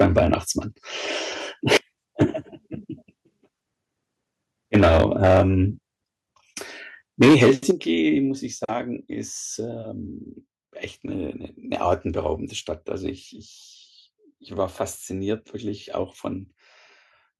beim Weihnachtsmann. Genau. Ähm, nee, Helsinki, muss ich sagen, ist ähm, echt eine, eine, eine atemberaubende Stadt. Also ich, ich, ich war fasziniert wirklich auch von